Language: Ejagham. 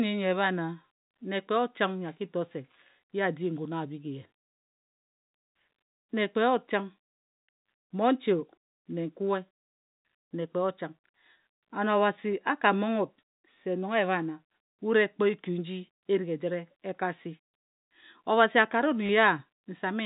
nnyi nyi e bhae nna nne kpe yot chang nyo a to se ye a di ngun a bhik ye. Nne kpe yot chang mmonche o nnenkue nne kpe yot chang an Obhasi a ka monghe wut se nong e bhae nna wut e kpo eku nji erik ejǝre e ka si. Obhasi a kare wut nya nsami